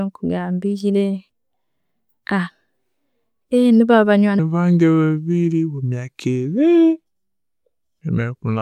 nko nkugambire, nibo abo banywani bange babiri, emyaka ebiri ne'ekuumi